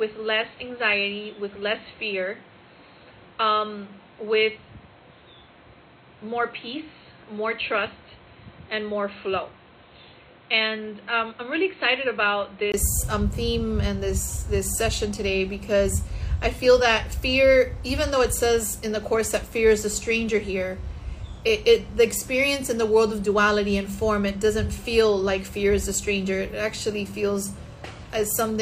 with less anxiety, with less fear, um, with more peace, more trust, and more flow. And um, I'm really excited about this um, theme and this this session today because I feel that fear, even though it says in the course that fear is a stranger here, it, it the experience in the world of duality and form it doesn't feel like fear is a stranger it actually feels as something